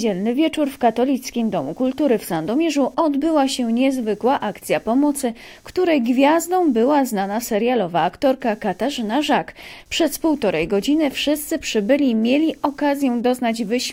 niedzielny wieczór w Katolickim Domu Kultury w Sandomierzu odbyła się niezwykła akcja pomocy, której gwiazdą była znana serialowa aktorka Katarzyna Żak. Przez półtorej godziny wszyscy przybyli mieli okazję doznać